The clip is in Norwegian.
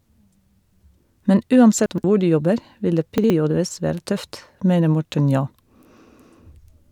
Men uansett hvor du jobber , vil det periodevis være tøft , mener Morten Njå.